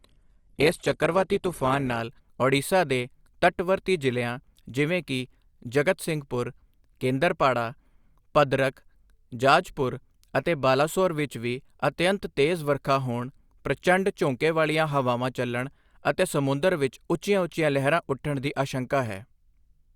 ਇਸ ਚੱਕਰਵਾਤੀ ਤੂਫਾਨ ਨਾਲ ਓਡੀਸ਼ਾ ਦੇ ਤਟਵਰਤੀ ਜ਼ਿਲ੍ਹਿਆਂ ਜਿਵੇਂ ਕਿ ਜਗਤਸਿੰਘਪੁਰ, ਕੇਂਦਰਪਾੜਾ, ਭਦਰਕ, ਜਾਜਪੁਰ ਅਤੇ ਬਾਲਾਸੋਰ ਵਿੱਚ ਵੀ ਅਤਿਅੰਤ ਤੇਜ਼ ਵਰਖਾ ਹੋਣ, ਪ੍ਰਚੰਡ ਝੋਂਕੇ ਵਾਲੀਆਂ ਹਵਾਵਾਂ ਚਲਣ ਅਤੇ ਸਮੁੰਦਰ ਵਿੱਚ ਉੱਚੀਆਂ ਉੱਚੀਆਂ ਲਹਿਰਾਂ ਉੱਠਣ ਦੀ ਆਸ਼ੰਕਾ ਹੈ।